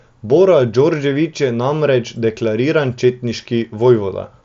Bora Djordjević je namreč deklariran četniški vojvoda.